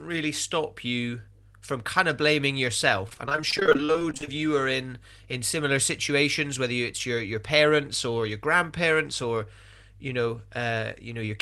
really stop you from kind of blaming yourself. And I'm sure loads of you are in in similar situations, whether it's your your parents or your grandparents or you know uh, you know your